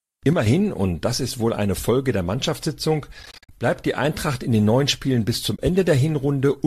Immerhin, und das ist wohl eine Folge der Mannschaftssitzung, bleibt die Eintracht in den neuen Spielen bis zum Ende der Hinrunde